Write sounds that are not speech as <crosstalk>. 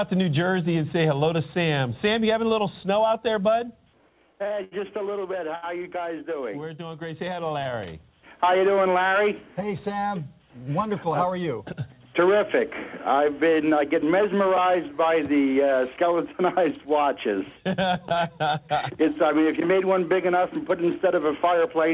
out to New Jersey and say hello to Sam. Sam, you having a little snow out there, bud? Hey, just a little bit. How you guys doing? We're doing great. Say hello, to Larry. How you doing, Larry? Hey, Sam. Wonderful. How are you? <laughs> Terrific. I've been, I get mesmerized by the uh, skeletonized <laughs> watches. <laughs> it's, I mean, if you made one big enough and put it instead of a fireplace,